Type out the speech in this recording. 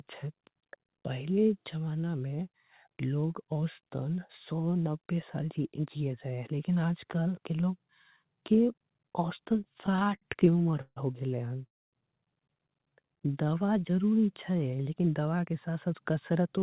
है पहले जमाना। में लोग ओस्तन सौन नप्पे साल जी जिये थे लेकिन। आजकल के लोग के ओस्तन साथ के उमर हो गळे। हैं दवा ज़रूरी छे लेकिन दवा के साथ सच गसरतो।